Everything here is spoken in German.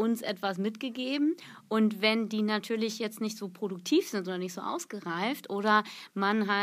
uns etwas mitgegeben. Und wenn die natürlich jetzt nicht so produktiv sind oder nicht so ausgereift oder man